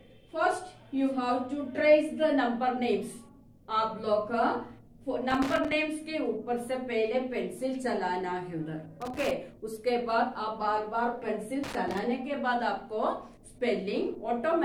first you have to trace the number names. A blocker number names के ऊपर से पहले पेंसिल चलाना है उधर ओके उसके बाद आप बार बार पेंसिल चलाने के बाद आपको स्पेलिंग